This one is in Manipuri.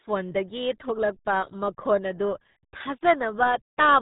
ꯍꯦꯗꯐꯣꯟꯗꯒꯤ ꯊꯣꯛꯂꯛꯄ ꯃꯈꯣꯟ ꯑꯗꯨ ꯊꯥꯖꯅꯕ ꯇꯥꯕ